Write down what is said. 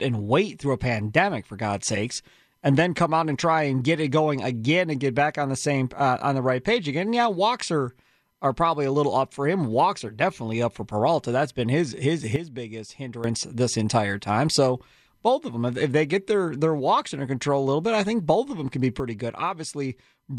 and wait through a pandemic for God's sakes, and then come out and try and get it going again and get back on the same uh, on the right page again. And yeah, walks are are probably a little up for him. Walks are definitely up for Peralta. That's been his his his biggest hindrance this entire time. So both of them, if they get their their walks under control a little bit, I think both of them can be pretty good. Obviously,